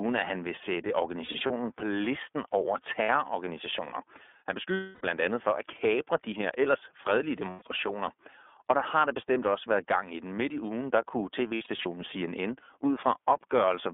ugen, at han vil sætte organisationen på listen over terrororganisationer. Han beskylder blandt andet for at kapre de her ellers fredelige demonstrationer. Og der har der bestemt også været gang i den. Midt i ugen, der kunne tv-stationen CNN ud fra opgørelser